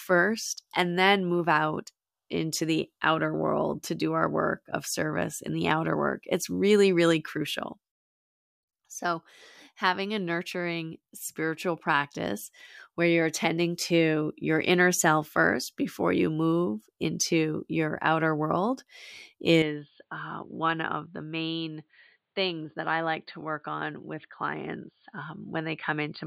first and then move out into the outer world to do our work of service in the outer work. It's really, really crucial. So having a nurturing spiritual practice where you're attending to your inner self first before you move into your outer world is uh, one of the main things that I like to work on with clients um, when they come into